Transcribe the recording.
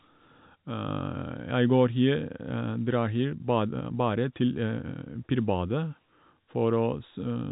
Jeg går her drar her bad bare til Pirbadet for å s